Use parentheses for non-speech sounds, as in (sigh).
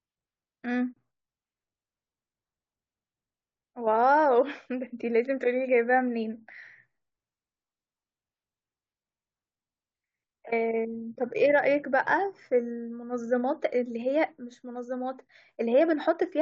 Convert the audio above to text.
امم واو (laughs) ده انت لازم تقولي لي جايباها منين آه، طب ايه رأيك بقى في المنظمات اللي هي مش منظمات اللي هي بنحط فيها